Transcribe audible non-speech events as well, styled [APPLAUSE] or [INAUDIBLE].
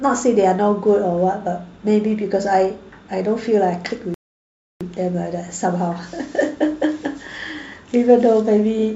not say they are not good or what but maybe because I I don't feel like I click with them like that somehow [LAUGHS] even though maybe